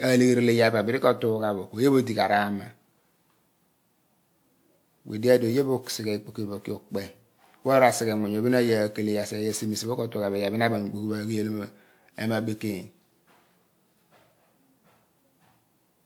alegheri ilo iyaar phe epe bidi ko tugha so oye pho odi ghan ramma ku edighi yar di oyepho usighe ikpoki phi phe uki-upke ku aru asighe muuny pho bin aghia keleghi asighe aghi asiewi esi pho ko tugha pho iyaar bin apham ikpoki pho agheelom ema abekeeny